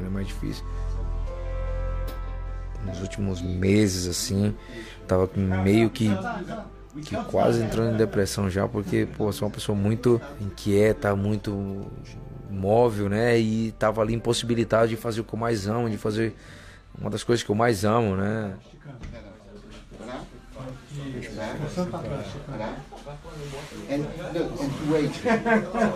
né? Mais difíceis. Nos últimos meses, assim, tava meio que que quase entrando em depressão já, porque, pô, sou uma pessoa muito inquieta, muito móvel, né? E tava ali impossibilitado de fazer o que eu mais amo, de fazer uma das coisas que eu mais amo, né? And, no, and wait. terrible.